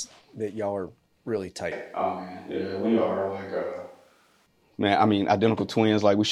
that y'all are really tight. Oh man, yeah, we are like uh, man. I mean, identical twins. Like we